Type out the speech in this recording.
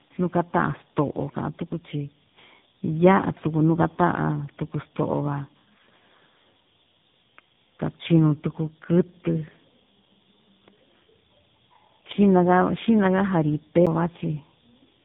nu kata'an sto'o ka'an tuku‑chi ya'a tuku nu kata'an tuku sto'o van ta chinu tuku kɨtɨ xi'naka xi'naka jaripeo vachi